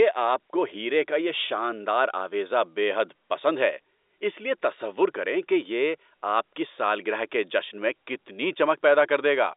آپ کو ہیرے کا یہ شاندار آویزہ بے حد پسند ہے اس لیے تصور کریں کہ یہ آپ کی سالگرہ کے جشن میں کتنی چمک پیدا کر دے گا۔